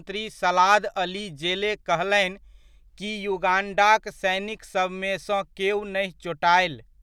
मंत्री Salad Ali Jelle कहलनि कि युगाण्डाक सैनिकसबमे सँ केओ नहि चोटाएल।